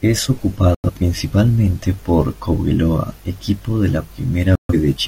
Es ocupado principalmente por Cobreloa, equipo de la Primera de